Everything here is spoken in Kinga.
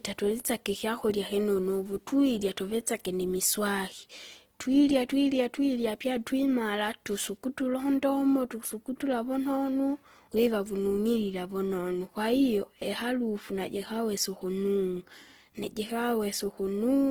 tulisake ikyakurya kinunu uvu, twirya tuvitsake nimiswaki, twirya twirya twirya apyatwimara, tusukuture undomo, tukusukutura vunonu, wiva vunung'ilila vunonu. Kwahiyo iharufu najikawesa ukunung'a, nijikawesa ukunung'a,